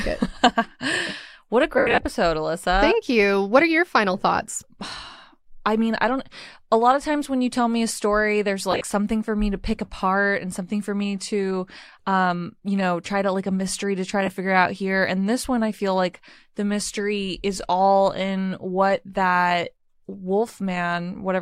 what a great episode, Alyssa. Thank you. What are your final thoughts? I mean, I don't. A lot of times when you tell me a story, there's like something for me to pick apart and something for me to, um, you know, try to like a mystery to try to figure out here. And this one, I feel like the mystery is all in what that wolf man, whatever